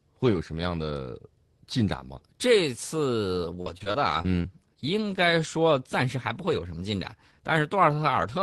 会有什么样的进展吗？这次我觉得啊，嗯，应该说暂时还不会有什么进展。但是杜尔特尔特